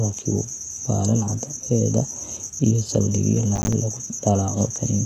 rakibo baalal cadceedda iyo saldhigyo lacag lagu dallaco kiniinka.